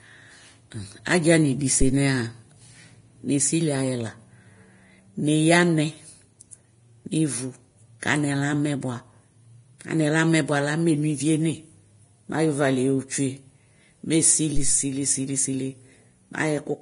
Adza nɩdɩsenɛa nesɩlɩ ayɛ la neya amɛ nʋvʋ kamɛ lamɛ bʋa amɛ lamɛ bʋala menɔ ivie ne nayɔ ʋvalɩɛ yʋtsʋe mesɩlɩ sɩlɩ sɩlɩ mɛ ayɔkʋ